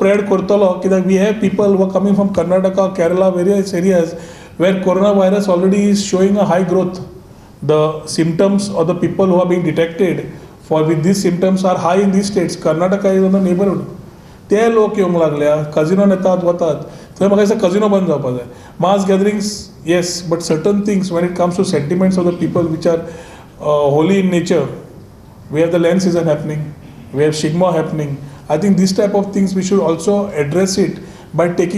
spread करतलो कित्याक we have people were coming from Karnataka Kerala various areas where corona virus already is showing a high growth the symptoms of the people who are being detected for with these symptoms are high in these states Karnataka is on the neighbourhood ते लोक येऊ लागल्या कजिनो येतात वतात थंय म्हाका दिसता कजिनो बंद जावपाक जाय mass gatherings yes but certain things when it comes to sentiments of the people which are holy in nature where the is an happening where Shigmo happening I think these type of things we should also address it by taking